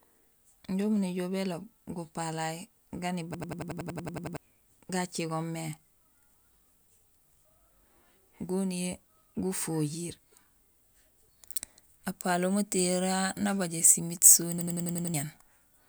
Injé umu néjool béloob gupalaay gaan nibajé gacigoomé goniyee gufojiir. Apaloom atiyeree ha nabajé simiit soni guñéén,